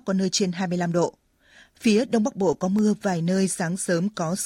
có nơi trên 25 độ. Phía Đông Bắc Bộ có mưa vài nơi, sáng sớm có